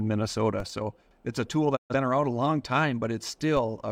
Minnesota. So it's a tool that's been around a long time, but it's still a